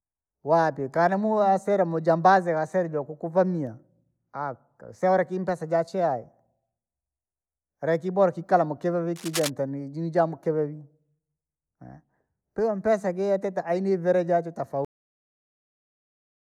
waapi kane muwa asile mujambazi kasile jokuku vamia, aka usele kimpesa ja chai. Lekibora kikala mukivivi kijente ni jija mkevevi, kwahiyo mpesa gie atita ainiviri jajutafauti,